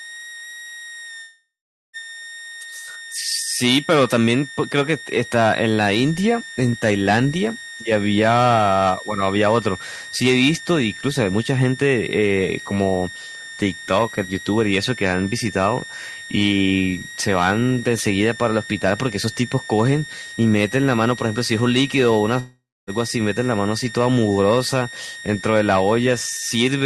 Sí, pero también po- creo que está en la India, en Tailandia, y había, bueno, había otro. Sí, he visto, incluso hay mucha gente eh, como TikToker, YouTuber y eso que han visitado y se van de enseguida para el hospital porque esos tipos cogen y meten la mano, por ejemplo, si es un líquido o una algo así, meten la mano así toda mugrosa dentro de la olla, sirven.